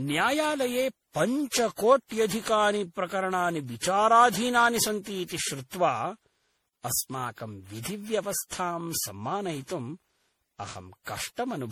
न्यायालये पञ्च कोट्यधिकानि प्रकरणानि विचाराधीनानि सन्ति इति श्रुत्वा अस्माकं विधिव्यवस्थां सम्मानयितुम् अहं कष्टमनुभवामि।